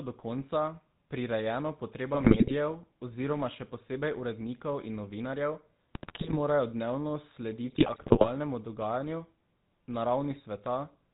do konca, prirejeno potrebam medijev oziroma še posebej urednikov in novinarjev, ki morajo dnevno slediti aktualnemu dogajanju na ravni sveta,